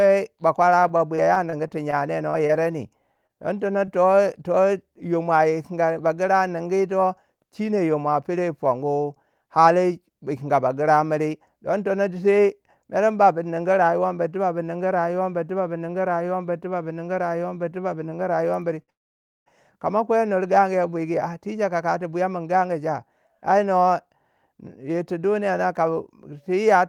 kwei bakwara. babuya ya nin ti nya ne, no yerandui. don tono to- to- to yo ma yi kinga bagrai ningu yito. shinne yo ma pero yi pongu hali buiyikinga bagrai miri. Don tono sai. mer ba bu ningu rayuwa bur tiba bu ningu rayuwa bur tiba bu ningu rayuwa bur tiba bu ningu rayuwa buri tiba bu ningu rayuwa buri. Ka ma kwei nur gangu yo bwuigi. aa ticha ka kau. ti buyamun gangu cha?ai no yiti duniya na kabu. ti yi ya